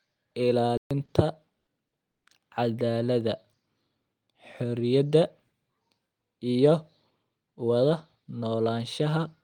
ilaalinta cadaalada, xuriyadda iyo waddo noloshaha